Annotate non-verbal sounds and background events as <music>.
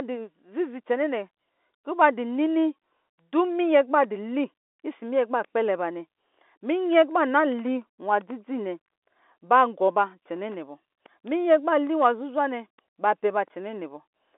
di zizi cɛnɛ nɛ ki ba di nini dun minyɛ ki badili isis minyɛ ki badi kpɛlɛ ba nɛ minyɛ ki bā nanwa dzi dzinɛ, ban <unintelligible> minyɛ ki ba na li nwa zuzwanɛ ba pɛ ba cɛnɛ nɛ bɔ, minyɛ